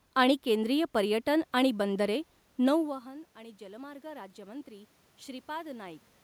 आणि केंद्रीय पर्यटन आणि बंदरे, नौवहन आणि जलमार्ग राज्यमंत्री श्रीपाद नाईक